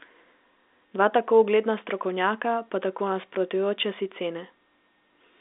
Dva tako ugledna strokovnjaka, pa tako nasprotujoče si ocene.